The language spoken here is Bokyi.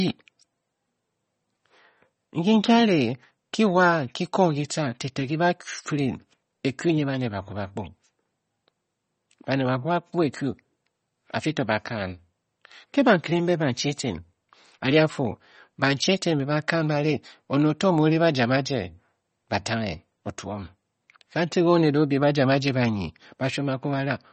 nki ki a ri. ki wa ke Kong ki tca Tete ki ba a-fire ekiu nyi baned ba kwu ba akpo. baned ba kwu ba kpo ekui ba fii to ba kaan ke bankere mbe banchi eten. a-ri a Fu banchi eten mbe ba kaan ba rii. one oto mu o rii bajam ajye batsnghe ba twom. kantik a a oned o byi ba jam ajye banyi ba shoum akwa ba rang.